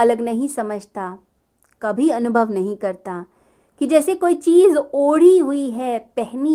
अलग नहीं समझता कभी अनुभव नहीं करता कि जैसे कोई चीज़ ओढ़ी हुई है पहनी